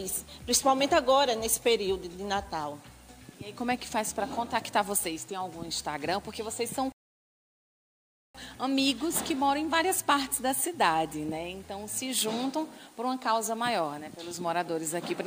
principalmente agora, nesse período de Natal. E aí, como é que faz para contactar vocês? Tem algum Instagram? Porque vocês são amigos que moram em várias partes da cidade, né? Então, se juntam por uma causa maior, né? Pelos moradores aqui,